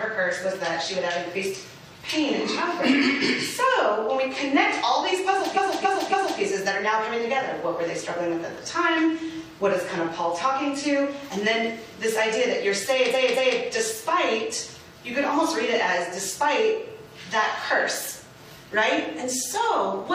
her curse was that she would have increased pain and suffering. so when we connect all these puzzle pieces that are now coming together, what were they struggling with at the time? What is kind of Paul talking to? And then this idea that you're saved despite, you could almost read it as despite that curse, right? And so